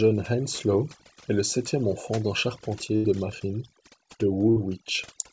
John Henslow est le septième enfant d'un charpentier de marine de Woolwich.